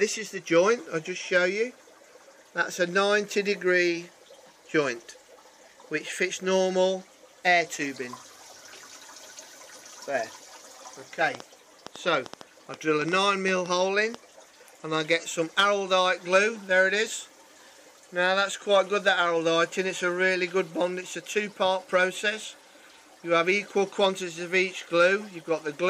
this is the joint, I'll just show you. That's a 90 degree joint which fits normal air tubing. There. Okay, so I drill a 9mm hole in and I get some Araldite glue, there it is, now that's quite good that Araldite, it's a really good bond, it's a two part process. You have equal quantities of each glue, you've got the